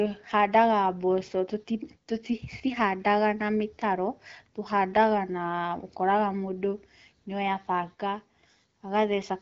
tũhandaga mboco tũticihandaga na mĩtaro, tũhandaga na, ũkoraga mũndũ nĩoya banga, agatheca